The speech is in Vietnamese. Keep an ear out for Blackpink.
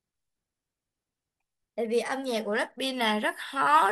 Tại vì âm nhạc của Blackpink là rất hot,